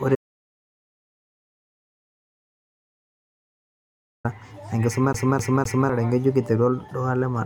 Ore enkisuma eramatare ngejuk iterua olduka le